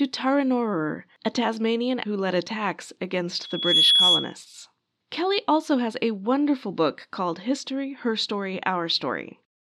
to Tarenorerer, a Tasmanian who led attacks against the British colonists. Kelly also has a wonderful book called History, Her Story, Our Story.